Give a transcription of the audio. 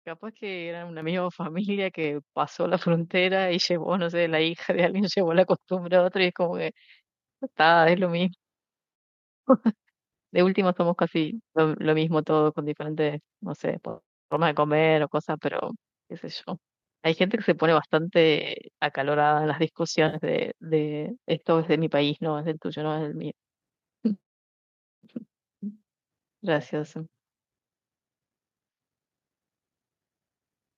capaz que eran una misma familia que pasó la frontera y llevó, no sé, la hija de alguien llevó la costumbre a otro y es como que está, es lo mismo. De último somos casi lo, lo mismo todo, con diferentes, no sé, po- formas de comer o cosas, pero qué sé yo. Hay gente que se pone bastante acalorada en las discusiones de, de esto es de mi país, no es del tuyo, no es del mío. Gracioso.